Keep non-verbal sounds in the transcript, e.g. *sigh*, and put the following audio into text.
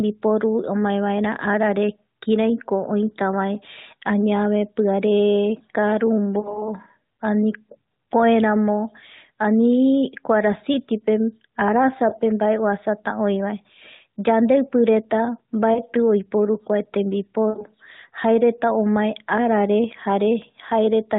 tembiporu omaevaera arare kirai ko oitavae añave, piare, karumbo, ani koeramo *hesitation* anii kuarasitipe arasape mbae oasata oïvae yandeipireta mbaeti oiporu kua tembiporu jaereta omae ararejare jaereta